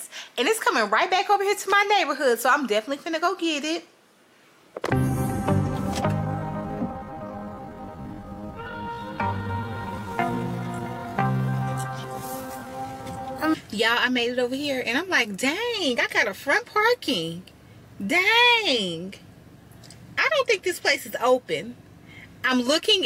and it's coming right back over here to my neighborhood. So I'm definitely finna go get it. y'all i made it over here and i'm like dang i got a front parking dang i don't think this place is open i'm looking